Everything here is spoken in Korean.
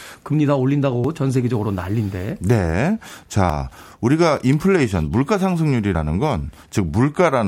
금리 다 올린다고 전 세계적으로 난리인데 네. 자, 우리가 인플레이션, 물가 상승률이라는 건, 즉 물가라는